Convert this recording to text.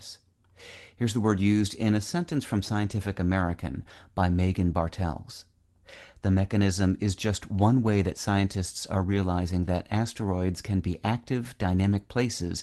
Here's the word used in a sentence from Scientific American by Meghan Bartels. The mechanism is just one way that scientists are realizing that asteroids can be active, dynamic places